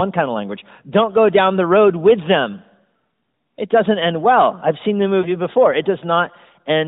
1 kind of language. Don't go down the road with them. It doesn't end well. I've seen the movie before. It does not end